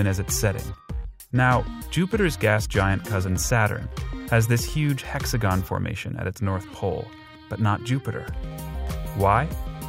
as it's setting. Now, Jupiter's gas giant cousin Saturn has this huge hexagon formation at its north pole, but not Jupiter. Why?